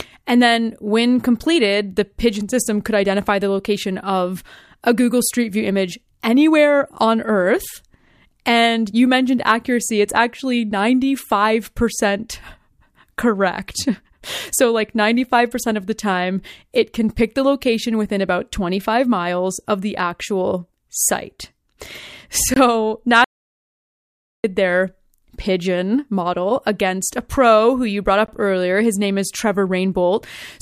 And then, when completed, the pigeon system could identify the location of a Google Street View image anywhere on Earth. And you mentioned accuracy, it's actually 95% correct. So, like 95% of the time, it can pick the location within about 25 miles of the actual site. So, naturally, pitted their pigeon model against a pro who you brought up earlier. His name is Trevor Rainbolt.